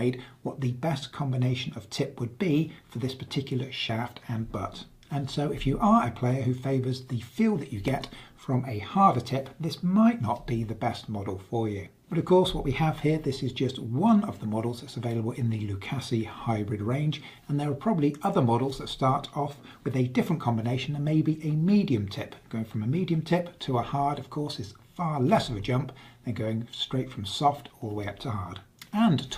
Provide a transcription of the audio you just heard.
what the best combination of tip would be for this particular shaft and butt. And so if you are a player who favours the feel that you get from a harder tip, this might not be the best model for you. But of course, what we have here, this is just one of the models that's available in the Lucasi hybrid range, and there are probably other models that start off with a different combination and maybe a medium tip. Going from a medium tip to a hard, of course, is far less of a jump than going straight from soft all the way up to hard. And